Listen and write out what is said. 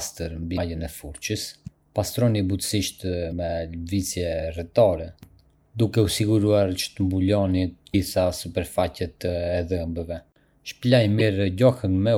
pastër mbi majën e furçës. Pastroni butësisht me lëvizje rrethore, duke u siguruar që të mbuloni të gjitha sipërfaqet e dhëmbëve. hpëlaj mirë gojën me